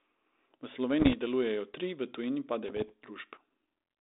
V Sloveniji delujejo tri, v tujini pa devet družb.